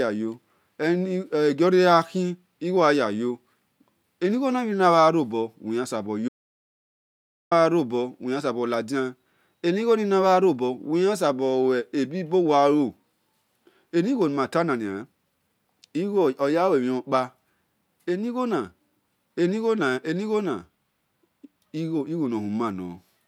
no egioriri akhi igono eni ghoni bha robor uwe yan soboyo